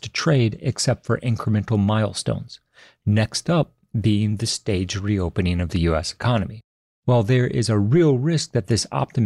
to trade except for incremental milestones. Next up being the staged reopening of the US economy. While there is a real risk that this optimism